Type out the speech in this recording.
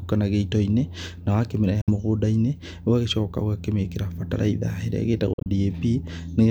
nginya gitoinĩ na wakĩreta mũgũndainĩ ũgacoka ũgakĩmĩkĩra bataraitha irĩa ĩtagwo DAP